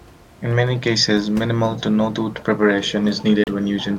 In many cases, minimal to no tooth preparation is needed when using